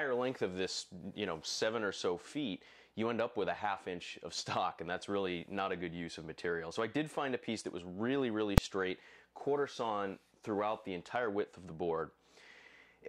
length of this, you know, seven or so feet, you end up with a half inch of stock, and that's really not a good use of material. So I did find a piece that was really, really straight, quarter sawn throughout the entire width of the board.